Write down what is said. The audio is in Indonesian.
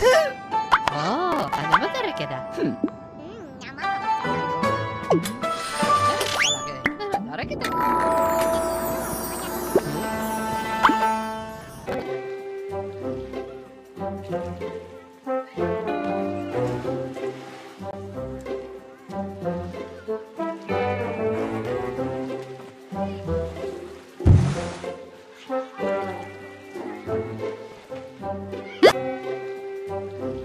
Oh, Thank ya, you.